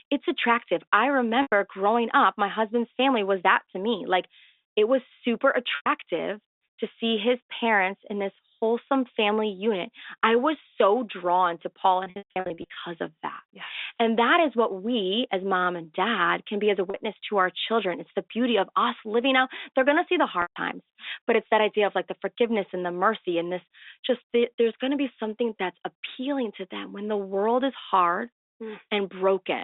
it's attractive. I remember growing up, my husband's family was that to me. Like it was super attractive to see his parents in this wholesome family unit. I was so drawn to Paul and his family because of that. Yes. And that is what we as mom and dad can be as a witness to our children. It's the beauty of us living out. They're going to see the hard times, but it's that idea of like the forgiveness and the mercy and this just the, there's going to be something that's appealing to them when the world is hard mm. and broken